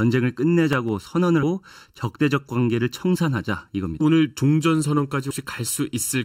전쟁을 끝내자고 선언을 하고 적대적 관계를 청산하자 이겁니다. 오늘 종전 선언까지 혹시 갈 수 있을까